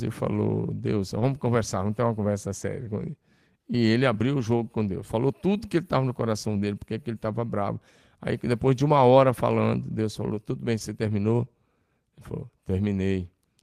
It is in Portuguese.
e falou: Deus, vamos conversar, vamos ter uma conversa séria. E ele abriu o jogo com Deus. Falou tudo que ele estava no coração dele, porque que ele estava bravo. Aí, depois de uma hora falando, Deus falou: Tudo bem, você terminou? Ele falou: Terminei.